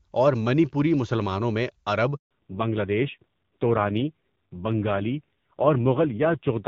اور منی پوری مسلمانوں میں عرب، بنگلہ دیش، تورانی، بنگالی اور مغل یا چغتائی